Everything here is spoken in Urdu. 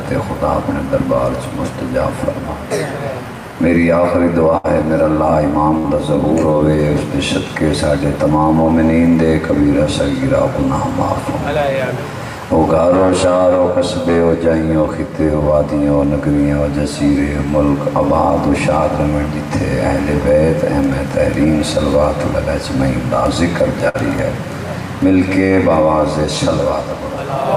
خدا اپنے دربار سے مفت جعفرما میری آخری دعا ہے میرا اللہ امام دا ظہور ہوئے اس دشت کے ساڑھے تمام امنین دے کبیرہ سگیرہ گناہ معاف ہو او کاروشار و و قصبے و خطے وادیوں و ملک آباد و شاد اہل بیت اہم تحرین سلوات شلوات دا ذکر جاری ہے مل کے بابا سے